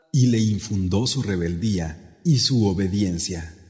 y le infundó su rebeldía y su obediencia,